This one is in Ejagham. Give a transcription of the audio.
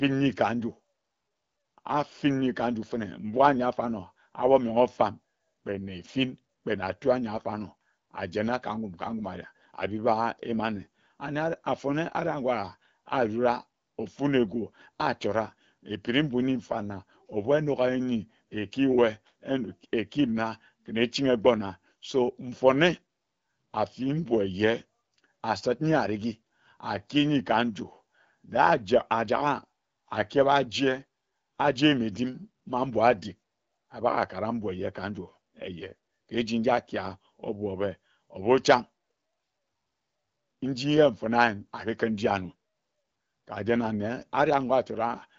afin ka nju afin nyine ka nju fene mbui ayin afarnor amemenghe afab kpe nefin kpe natu anyak farnor ajena ka ngum ka ngum abiba eyima anne, anne afone arangwa adura afu ne egu achara ekpini mbui nyi farna ebu enok eyin nyini ekiyue enrig ekin na ken echin egbor na so mfone afi mbui eye asid na arighi aki nyi ka nju de ajak ajaka akeba aje. aje medim ma mbui adi abok akara mbui eye ka nju eye eji ye akia obui obe obu cham nji ye mfone ayin arikid njan kajen anne areh agor achora